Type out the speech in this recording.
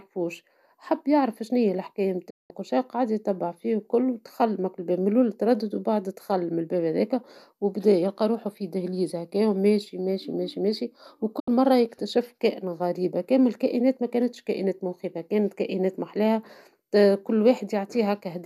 ميعرفوش حب يعرف شنيا هي الحكاية نتاعو وكل شي قعد يتبع فيه والكل ، ودخل من الباب في لول تردد ومن بعد دخل من الباب هذاكا ، يلقى روحو في دهاليز هكا وماشي ماشي ماشي ، كل مرة يكتشف كائن غريب ، كامل الكائنات مكانتش كائنات مخيفة كانت كائنات محلاها ، كل واحد يعطيه هاكا